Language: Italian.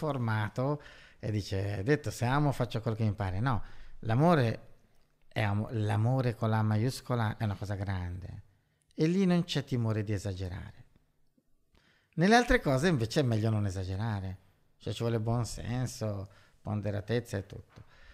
deformato e dice detto se amo faccio quello che mi pare no l'amore è am- l'amore con la maiuscola è una cosa grande e lì non c'è timore di esagerare nelle altre cose invece è meglio non esagerare cioè ci vuole buon senso ponderatezza e tutto